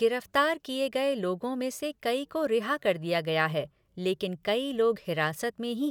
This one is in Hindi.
गिरफ्तार किए गए लोगों में से कई को रिहा कर दिया गया है, लेकिन कई लोग हिरासत में ही